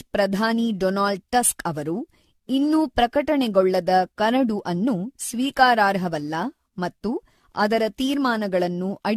ಪ್ರಧಾನಿ Donald Tusk ಅವರು ಇನ್ನೂ ಪ್ರಕಟಣೆಗೊಳ್ಳದ ಕರಡು ಅನ್ನು ಸ್ವೀಕಾರಾರ್ಹವಲ್ಲ ಮತ್ತು ಅದರ ತೀರ್ಮಾನಗಳನ್ನು